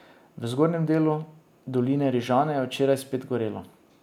V zgornjem delu doline Rižane je včeraj spet gorelo.